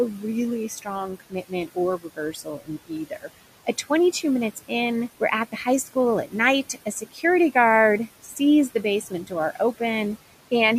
really strong commitment or reversal in either. At 22 minutes in, we're at the high school at night. A security guard sees the basement door open and